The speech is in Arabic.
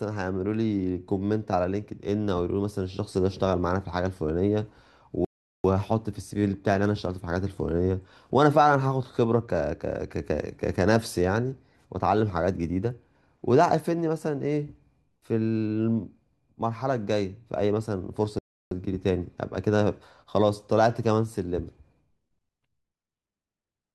مثلا هيعملوا لي كومنت على لينكد ان او يقولوا لي مثلا الشخص ده اشتغل معانا في الحاجه الفلانيه وهحط في السي في بتاعي ان انا اشتغلت في الحاجات الفلانيه وانا فعلا هاخد خبره ك ك ك ك ك- كنفسي يعني واتعلم حاجات جديده وده هيفيدني مثلا ايه في المرحله الجايه في اي مثلا فرصه تجيلي تاني ابقى كده خلاص طلعت كمان سلم